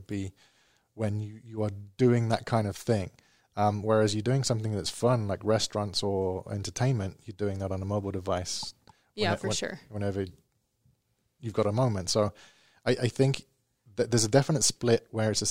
be when you, you are doing that kind of thing. Um, whereas you're doing something that's fun, like restaurants or entertainment, you're doing that on a mobile device yeah, when, for when, sure. Whenever you've got a moment, so I, I think that there's a definite split where it's